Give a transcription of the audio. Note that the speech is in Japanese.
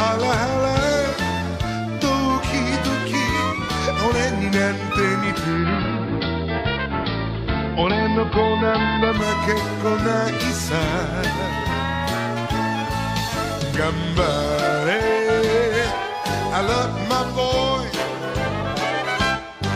ハラハラドキドキ俺になんて似てる俺の子なんだ負けっこないさ頑張れ love my boy